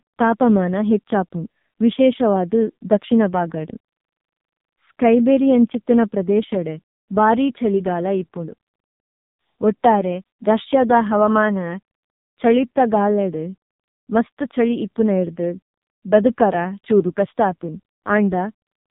തപമന ഹേത്ഛ അപുനു। വിസേശവദു ദക്ശിന ബാഗ്ഗദു। സ്ക്യ്ബേരിഅന് ഛിഥ്ന പ്രദേശദു ബാരി ഛലിഗല ഇപുനു। ഉത്തരേ രുസ്സിഅദ ഹവമന ഛലിത ഗാലദു മസ്തു ഛലി ഇപുനു ഇദു ബധുകര ഛുരു കസ്തപിന്। അന്ദ